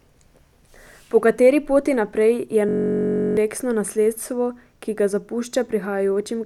Po kateri poti naprej, je kompleksno nasledstvo, ki ga zapušča prihajajočim